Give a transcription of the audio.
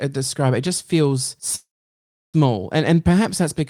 uh, describe it it just feels small and and perhaps that's